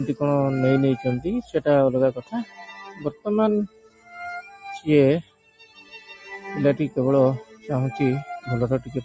କେମିତି କ'ଣ ନେଇ ନେଇଛନ୍ତି ସେଟା ଅଲଗା କଥା ବର୍ତ୍ତମାନ ସିଏ ପିଲାଟି କେବଳ ଚାହୁଁଛି ଭଲର ଟିକେ